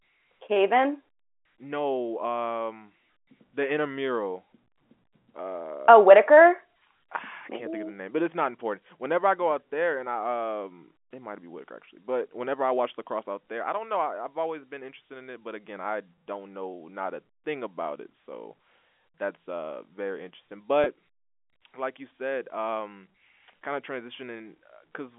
Caven? No, um the intramural. Uh Oh, Whitaker? Ah, I can't think of the name, but it's not important. Whenever I go out there and I um it might be Whitaker actually, but whenever I watch the cross out there, I don't know. I, have always been interested in it, but again, I don't know not a thing about it. So that's uh very interesting. But like you said, um kind of transitioning because uh,